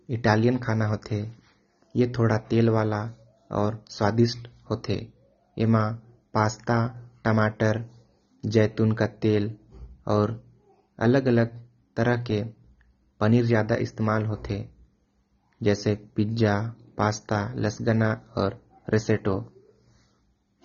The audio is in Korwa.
इटालियन खाना तेल वाला अउ स्वादिष्ट होथे। जेकर म पास्ता पिज़्ज़ा जैतून के तेल खाथे।